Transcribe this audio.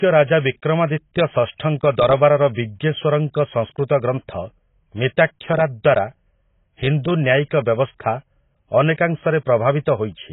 ରାଜା ବିକ୍ରମାଦିତ୍ୟ ଷଷ୍ଠଙ୍କ ଦରବାରର ବିଜ୍ଞେଶ୍ୱରଙ୍କ ସଂସ୍କୃତ ଗ୍ରନ୍ଥ 'ମିତାକ୍ଷରା' ଦ୍ୱାରା ହିନ୍ଦୁ ନ୍ୟାୟିକ ବ୍ୟବସ୍ଥା ଅନେକାଂଶରେ ପ୍ରଭାବିତ ହୋଇଛି ।